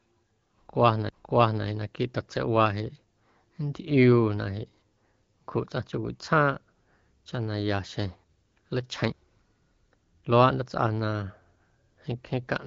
nncwanaꞌ jeꞌ naquiiꞌ tatseiꞌwaa jeꞌ nntꞌiuunaꞌ jeꞌ nncjuꞌ tsꞌaⁿ chjoowiꞌ tsjaaⁿꞌ chaꞌ na ya xjeⁿ nlachjeⁿꞌ luaaꞌ ndaatsꞌa na jeeⁿ jeeⁿ